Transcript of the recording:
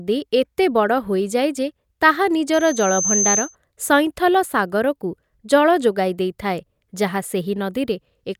ନଦୀ ଏତେ ବଡ଼ ହୋଇଯାଏ ଯେ ତାହା ନିଜର ଜଳଭଣ୍ଡାର 'ସୈଁଥଲ ସାଗର'କୁ ଜଳ ଯୋଗାଇ ଦେଇଥାଏ, ଯାହା ସେହି ନଦୀରେ